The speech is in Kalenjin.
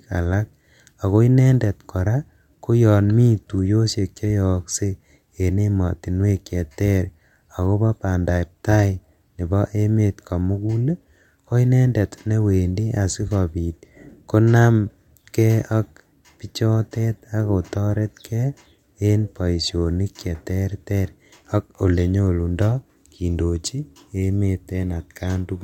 allak, ako inendet koyon mi tuyoshek koraa cheyookse en emotinuek cheter akobo bandab tai nebo emet komugul ii ko inendet newendi asikobit konamngee ak bichotet ak kotoret kee en boisionik cheterter ak elenyolundo kindochi emet en atkan tugul.